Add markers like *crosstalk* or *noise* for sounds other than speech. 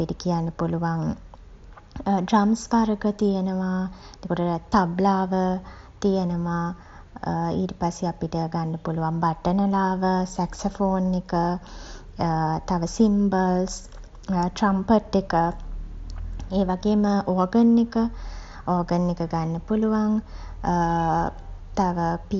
අපිට කියන්න පුළුවන් *hesitation* ඩ්‍රම්ස් වර්ග තියෙනවා. එතකොට තබ්ලාව *hesitation* තියෙනවා. ඊට පස්සේ අපිට ගන්න පුළුවන් බට නලාව. සැක්සෆෝන් එක *hesitation* තව සිම්බල්ස් *hesitation* ට්‍රම්පට් එක *hesitation* ඒ වගේම ඕගන් එක *hesitation* ඕගන් එක ගන්න පුළුවන්. තව *hesitation*